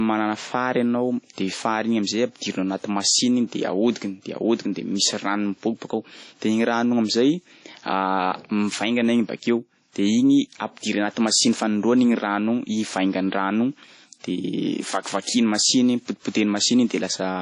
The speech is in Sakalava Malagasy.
manana fary anao de fary igny am'zay ampidirina anaty machiny igny de ahodikiny de ahodikiny de misy rano miboaky bakao de igny rano igny am'zay mivaingana igny bakeo de igny ampidirina agnaty machiny fanindroany igny rano io i vaingan-drano io de vakivakian'ny machiny igny, potipotehan'ny machiny igny de lasa